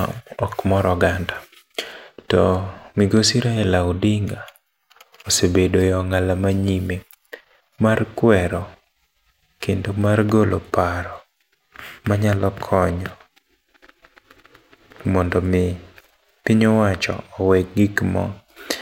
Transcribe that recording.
okmor oganda, to migosi Raila Odinga osebedo e ongála manyime mar kwero, kendo mar golo paro, manyalo konyo mondo omi piny owacho, owe gik ma